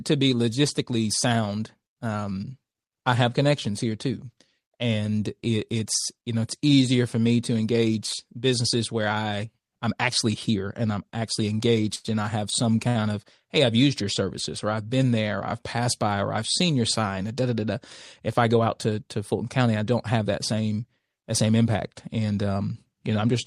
to be logistically sound, um, I have connections here too. And it, it's, you know, it's easier for me to engage businesses where I, I'm actually here and I'm actually engaged and I have some kind of, Hey, I've used your services or I've been there, or I've passed by or I've seen your sign. Da, da, da, da. If I go out to, to Fulton County, I don't have that same, that same impact. And, um, you know, I'm just